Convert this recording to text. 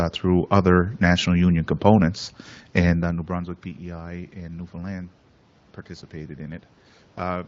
uh, through other National Union components. And uh, New Brunswick PEI and Newfoundland participated in it. Uh,